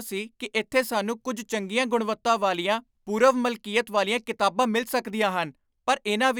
ਸੀ ਕੀ ਇੱਥੇ ਸਾਨੂੰ ਕੁੱਝ ਚੰਗੀਆਂ ਗੁਣਵੱਤਾ ਵਾਲੀਆਂ ਪੂਰਵ ਮਲਕੀਅਤ ਵਾਲੀਆਂ ਕਿਤਾਬਾਂ ਮਿਲ ਸਕਦੀਆਂ ਹਨ ਪਰ ਇਹਨਾਂ